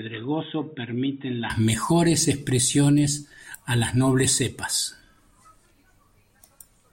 pedregoso permiten las mejores expresiones a las nobles cepas.